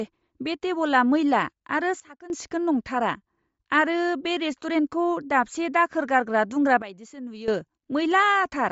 बे टेबोला मैला आरो साखोन सिखोन नंथारा आरो बे रेस्ट'रेन्टखौ दाबसे दाखोर गारग्रा दुंग्रा बायदि नुयो, मैला थार